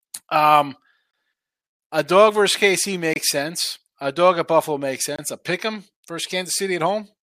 Um, a dog versus KC makes sense. A dog at Buffalo makes sense. A pick 'em versus Kansas City at home.